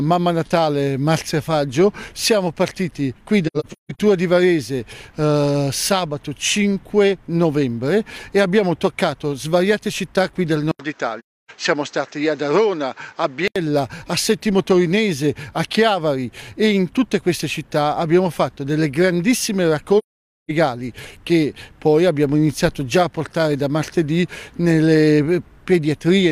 Mamma Natale Marzia Faggio siamo partiti qui dalla prefettura di Varese eh, sabato 5 novembre e abbiamo toccato svariate città qui del nord Italia. Siamo stati ad Arona, a Biella, a Settimo Torinese, a Chiavari e in tutte queste città abbiamo fatto delle grandissime raccolte regali che poi abbiamo iniziato già a portare da martedì nelle pediatrie,